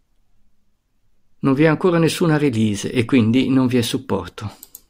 Non vi è ancora nessuna "release" e quindi non vi è supporto.